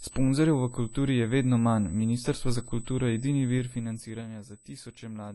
Sponzorjev v kulturi je vedno manj, ministrstvo za kulturo je edini vir financiranja za tisoče